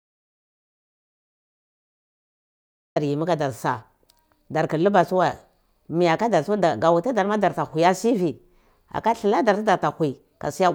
yadar yimmi kadar sa danku luba tsuwai mi akadar maghu wuti dara haya sivi aka dhila dar du da ra huye siya